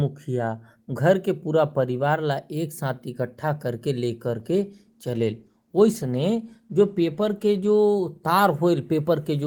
मुखिया पूरा परिवार ल एक साथ रखेल । वैसने जो पेपर